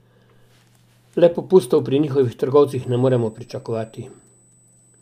Le popustov pri njihovih trgovcih ne moremo pričakovati.